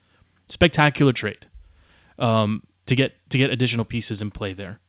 spectacular trade, um, to get to get additional pieces in play there